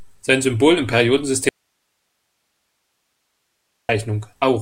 Sein Symbol im Periodensystem Bezeichnung, aurum.